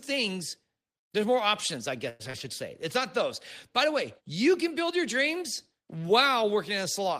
things, there's more options, I guess I should say. It's not those. By the way, you can build your dreams while working in a salon.